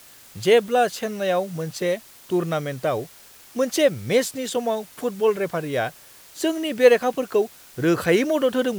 जेब्ला चेन्नाईआव मोनसे टूर्नामेन्टाव मोनसे मेचनि समाव फुटबल रेफारिया जोंनि बेरेखाफोरखौ रोखायै मदद होदोंमोन।